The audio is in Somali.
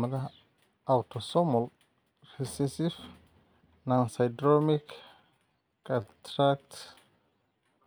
calamadaha Autosomal recessive nonsyndromic cataract